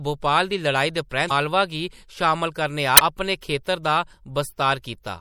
भोपाल दी लड़ाई दे परैंत्त मालवा गी शामल करने अपने खेतर दा बस्तार कीता।